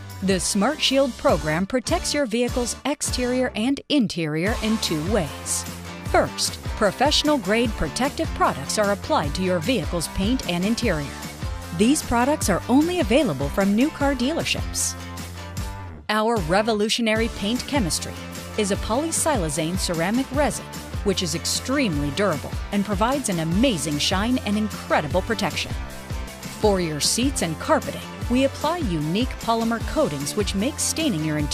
The SmartShield program protects your vehicle's exterior and interior in two ways. First, professional grade protective products are applied to your vehicle's paint and interior. These products are only available from new car dealerships. Our revolutionary paint chemistry is a polysilazane ceramic resin which is extremely durable and provides an amazing shine and incredible protection. For your seats and carpeting, we apply unique polymer coatings which make staining your